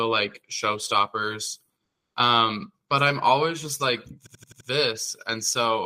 like Showstoppers. Um, but I'm always just like this, and so